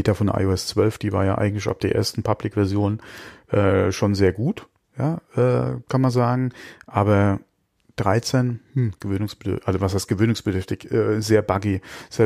Beta von iOS 12, die war ja eigentlich ab der ersten Public-Version äh, schon sehr gut, ja, äh, kann man sagen. Aber 13, hm, gewöhnungsbedürftig, also was heißt gewöhnungsbedürftig, äh, sehr buggy. Selbst